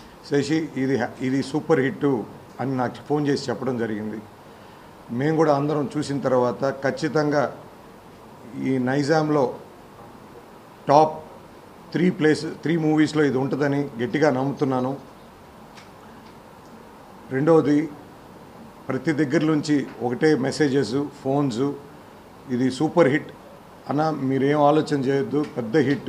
శశి ఇది ఇది super hit అని నాకు ఫోన్ చేసి చెప్పడం జరిగింది మేము కూడా అందరం చూసిన తర్వాత ఖచ్చితంగా ఈ నైజాంలో టాప్ త్రీ ప్లేస్ త్రీ మూవీస్లో ఇది ఉంటుందని గట్టిగా నమ్ముతున్నాను రెండవది ప్రతి దగ్గర నుంచి ఒకటే మెసేజెస్ ఫోన్స్ ఇది సూపర్ హిట్ అన్న మీరేం ఆలోచన చేయొద్దు పెద్ద హిట్